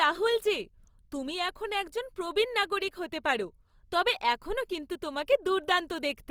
রাহুল যে, তুমি এখন একজন প্রবীণ নাগরিক হতে পারো, তবে এখনও কিন্তু তোমাকে দুর্দান্ত দেখতে।